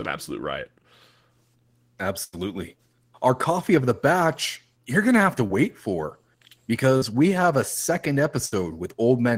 an absolute riot. Absolutely. Our coffee of the batch, you're going to have to wait for because we have a second episode with Old Men